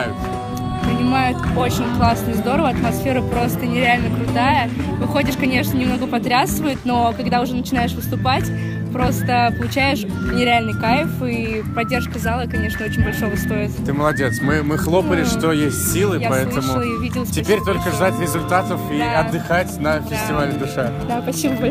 Принимают очень классно, здорово, атмосфера просто нереально крутая. Выходишь, конечно, немного потрясывает, но когда уже начинаешь выступать, просто получаешь нереальный кайф, и поддержка зала, конечно, очень большого стоит. Ты молодец. Мы, мы хлопали, ну, что есть силы, я поэтому и видела. теперь только большое. ждать результатов да. и отдыхать на да. фестивале «Душа». Да, спасибо